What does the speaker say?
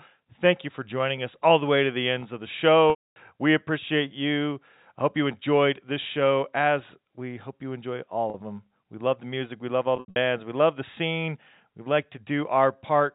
thank you for joining us all the way to the ends of the show. We appreciate you. I hope you enjoyed this show as we hope you enjoy all of them. We love the music. We love all the bands. We love the scene. We like to do our part,